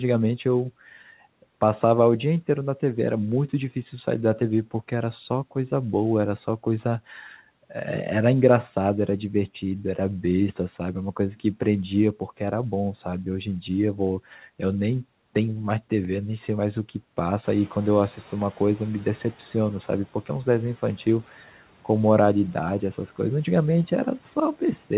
antigamente eu Passava o dia inteiro na TV, era muito difícil sair da TV porque era só coisa boa, era só coisa. eh, Era engraçado, era divertido, era besta, sabe? Uma coisa que prendia porque era bom, sabe? Hoje em dia eu vou... eu nem tenho mais TV, nem sei mais o que passa, e quando eu assisto uma coisa eu me decepciono, sabe? Porque é uns desenhos infantis com moralidade, essas coisas. Antigamente era só besteira